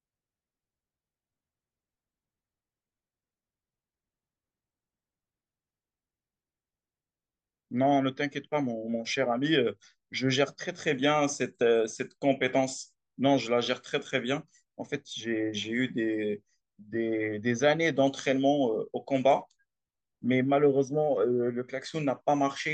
Non, ne t'inquiète pas, mon, mon cher ami. euh, Je gère très, très bien cette, euh, cette compétence. Non, je la gère très, très bien. En fait, j'ai, j'ai eu des, des, des années d'entraînement euh, au combat, mais malheureusement, euh, le klaxon n'a pas marché.